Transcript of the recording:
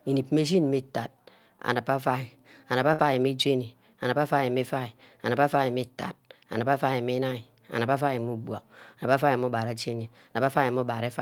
inip meh jin meh itat, anip auai, anip auai mmeh jeni, anip auai mmeh itat, anip auai meh inine, anip meh ubuck, anip auai mme ubara jeni, anip auai mmeh ubara iuai,